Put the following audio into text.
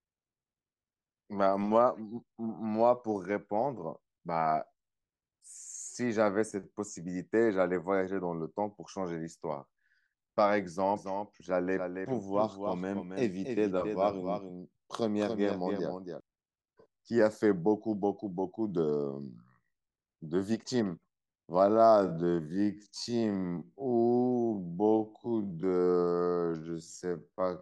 Bah, moi, m- moi, pour répondre, bah, Si j'avais cette possibilité, j'allais voyager dans le temps pour changer l'histoire. Par exemple, j'allais pouvoir quand même éviter d'avoir une Première Guerre mondiale qui a fait beaucoup, beaucoup, beaucoup de, de victimes. Voilà, de victimes ou beaucoup de, je sais pas